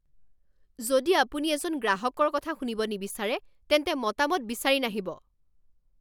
যদি আপুনি এজন গ্ৰাহকৰ কথা শুনিব নিবিচাৰে তেন্তে মতামত বিচাৰি নাহিব